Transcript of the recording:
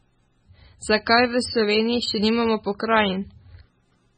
Zakaj v Sloveniji še nimamo pokrajin?